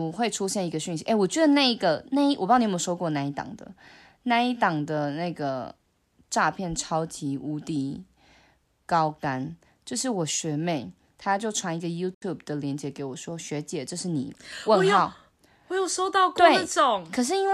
会出现一个讯息，哎，我觉得那一个那一我不知道你有没有收过那一档的，那一档的那个诈骗超级无敌高干，就是我学妹，她就传一个 YouTube 的链接给我，说学姐，这是你。问号。我有收到过那种，可是因